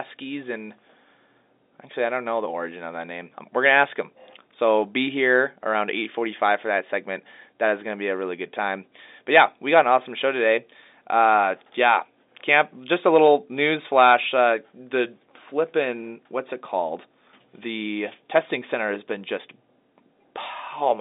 Huskies, and actually, I don't know the origin of that name. Um, we're gonna ask them. So be here around 8:45 for that segment. That is going to be a really good time. But yeah, we got an awesome show today. Uh, yeah, camp. Just a little news flash. Uh, the flippin' what's it called? The testing center has been just. Oh my